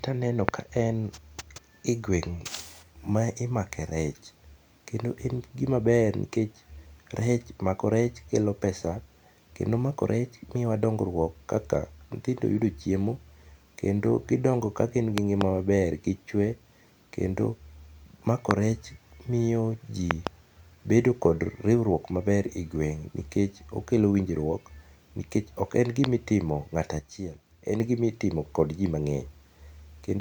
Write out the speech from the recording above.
to aneno ka en e gweng' ma imake rech, kendo en gimaber nikech rech mako rech kelo pesa, kendo mako rech miyowa dong'ruok kaka nyithindo yudo chiemo, kendo gidongo ka gin gi ng'ima maber gichwe kendo mako rech miyo ji bedo kod riuruok maber a gweng' nikech okelo winjruok nikech ok en gima itimo ng'ata chiel, en gima itimo kod ji mang'eny, kendo